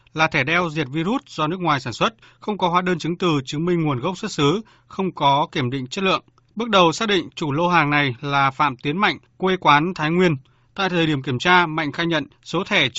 là thẻ đeo diệt virus do nước ngoài sản xuất, không có hóa đơn chứng từ chứng minh nguồn gốc xuất xứ, không có kiểm định chất lượng. Bước đầu xác định chủ lô hàng này là Phạm Tiến Mạnh, quê quán Thái Nguyên, Tại thời điểm kiểm tra, Mạnh khai nhận số thẻ